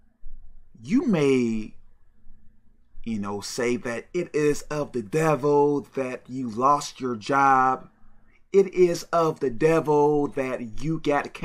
you may, you know, say that it is of the devil that you lost your job. It is of the devil that you got